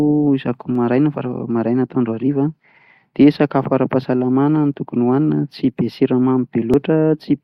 isakiny maraina farafa- maraina atoandro, hariva an, dia sakafo ara pahasalamana no tokony hoanina, tsy be siramamy be loatra, tsy